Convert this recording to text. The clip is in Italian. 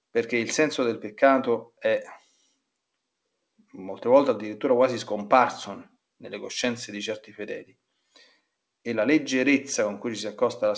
perché il senso del peccato è molte volte addirittura quasi scomparso nelle coscienze di certi fedeli e la leggerezza con cui ci si accosta alla